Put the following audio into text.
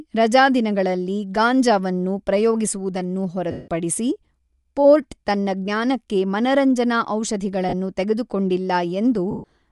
ರಜಾದಿನಗಳಲ್ಲಿ ಗಾಂಜಾವನ್ನು ಪ್ರಯೋಗಿಸುವುದನ್ನು ಹೊರತುಪಡಿಸಿ ಪೋರ್ಟ್ ತನ್ನ ಜ್ಞಾನಕ್ಕೆ ಮನರಂಜನಾ ಔಷಧಿಗಳನ್ನು ತೆಗೆದುಕೊಂಡಿಲ್ಲ ಎಂದು